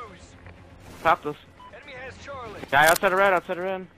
Top this. Guy outside of red, outside of red.